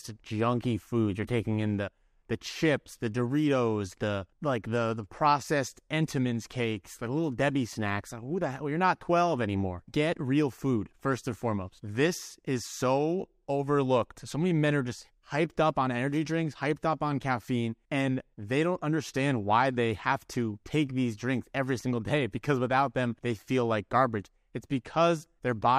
junky foods. You're taking in the the chips, the Doritos, the like the the processed Entenmann's cakes, the little Debbie snacks. Like, who the hell? You're not 12 anymore. Get real food first and foremost. This is so overlooked. So many men are just hyped up on energy drinks, hyped up on caffeine, and they don't understand why they have to take these drinks every single day because without them, they feel like garbage. It's because their body